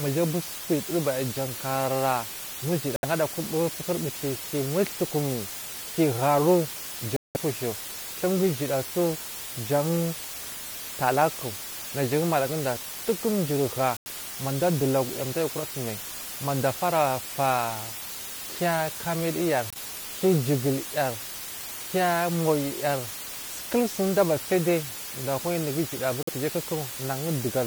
Maja abuwo suku gaja adul baya jankara ma ujuda ahara aku pukur puci hiyi mutukumi hiyi harowo jan kushow dumgu ujudasu jan talaku najan malaguda dukum juri ha a mado aduwu laguriya dayi korasuni mai mada afara fa hiya kamiduyar hiya ujugulyar hiya muyuyar kulsuku su duwo aba tsayadeyi dowu ahuyi unugu ujuda abirikujakuku nagun dugal